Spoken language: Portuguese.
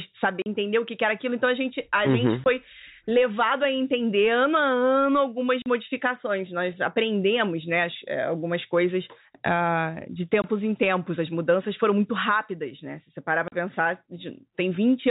saber entender o que, que era aquilo. Então a gente a uhum. gente foi levado a entender ano a ano algumas modificações. Nós aprendemos né, as, eh, algumas coisas uh, de tempos em tempos. As mudanças foram muito rápidas, né? Se você parar para pensar, tem 20